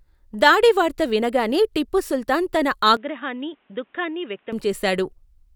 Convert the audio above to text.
దాడి వార్త వినగానే టిప్పు సుల్తాన్ తన ఆగ్రహాన్ని, దుఃఖాన్ని వ్యక్తం చేశాడు.